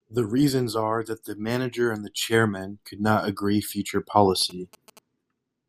The reasons are that the manager and the chairman could not agree future policy.